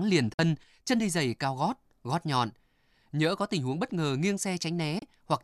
liền thân, chân đi giày cao gót, gót nhọn. Nhỡ có tình huống bất ngờ nghiêng xe tránh né hoặc